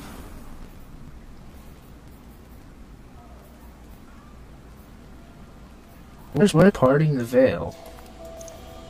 Where's parting the veil?